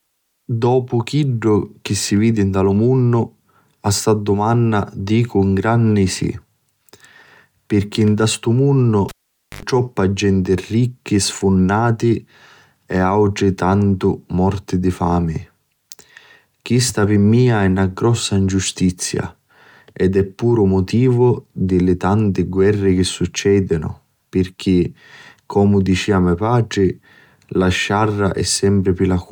Dopu chiddu chi si vidi nta lu munnu, a sta dumanna dicu un granni SI! Pirchì nta stu munnu troppu genti ricchi sfunnati e autri tantu morti di fami. Chista pi mia è na grossa ngiustizia ed è puru mutivu di li tanti guerri chi succedinu pirchì, comu dicia me patri, la sciarra è sempri pi la